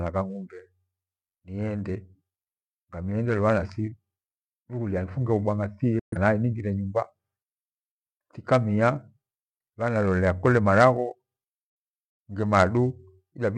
kana gha ng'umbe niende nikaniende natirushuhulia nipfunge he bwanga kuna niingie nyumba tikamiya lubhaha nalolea kuu maragho kole nyemadu iyabidi